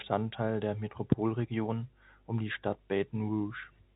Bestandteil der Metropolregion um die Stadt Baton Rouge.